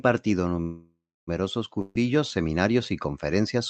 impartido numerosos cursillos, seminarios y conferencias